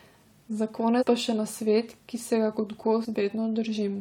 Za konec pa še nasvet, ki se ga kot gost vedno držim.